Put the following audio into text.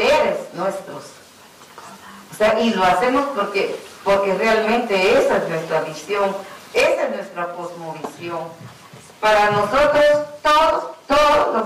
deberes nuestros. O sea, y lo hacemos porque, porque realmente esa es nuestra visión, esa es nuestra cosmovisión. Para nosotros todo, todo lo